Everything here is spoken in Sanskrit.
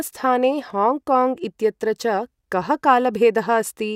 स्थाने हॉङ्गकाङ्ग् इत्यत्र च कः कालभेदः अस्ति ?